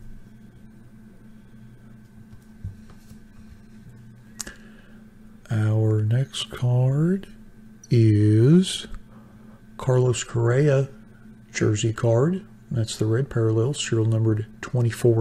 Our next card is Carlos Correa jersey card. That's the red parallel, serial numbered 24